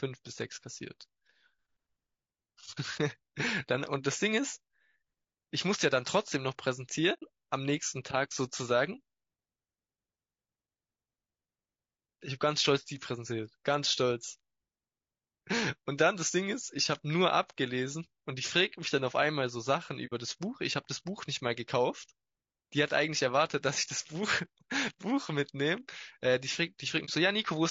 5 bis 6 kassiert. Dann, und das Ding ist, ich musste ja dann trotzdem noch präsentieren, am nächsten Tag sozusagen. Ich habe ganz stolz die präsentiert. Ganz stolz. Und dann das Ding ist, ich habe nur abgelesen und die fragt mich dann auf einmal so Sachen über das Buch. Ich habe das Buch nicht mal gekauft. Die hat eigentlich erwartet, dass ich das Buch, Buch mitnehme. Äh, die fragt, die fragt mich so, ja, Nico, wo